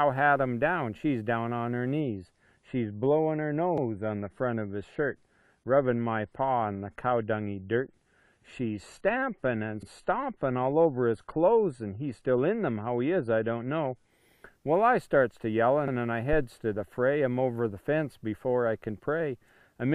had him down. She's down on her knees. She's blowing her nose on the front of his shirt, rubbing my paw in the cow dungy dirt she's stamping and stomping all over his clothes, and he's still in them. How he is, I don't know. Well, I starts to yelling, and I heads to the fray. I'm over the fence before I can pray. I'm